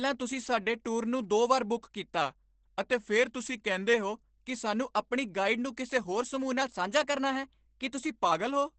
ਤੁਸੀਂ ਸਾਡੇ ਟੂਰ ਨੂੰ ਦੋ ਵਾਰ ਬੁੱਕ ਕੀਤਾ ਅਤੇ ਫਿਰ ਤੁਸੀਂ ਕਹਿੰਦੇ ਹੋ ਕਿ ਸਾਨੂੰ ਆਪਣੀ ਗਾਈਡ ਨੂੰ ਕਿਸੇ ਹੋਰ ਸਮੂਹ ਨਾਲ ਸਾਂਝਾ ਕਰਨਾ ਹੈ। ਕੀ ਤੁਸੀਂ ਪਾਗਲ ਹੋ?